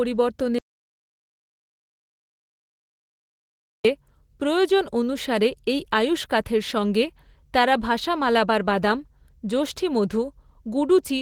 পরিবর্তনের যে প্রয়োজন অনুসারে এই আয়ুষকাথের সঙ্গে তারা ভাসা মালাবার বাদাম, যষ্ঠীমধু, গুডুচি